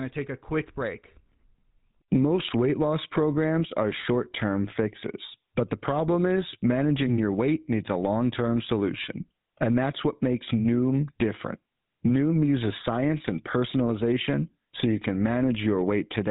to take a quick break. Most weight loss programs are short term fixes, but the problem is managing your weight needs a long term solution. And that's what makes Noom different. Noom uses science and personalization so you can manage your weight